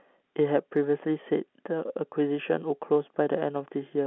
it had previously said the acquisition would close by the end of this year